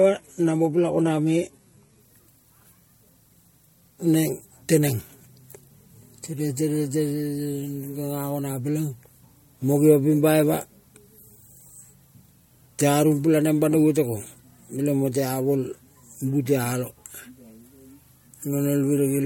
namo pela gona me neng teneng. Neng teneng, teneng, teneng, teneng genga gona peleng mo geong ping baima tea rumpela neng banoi ote kong peleng motea mol bu tealong, no nol berege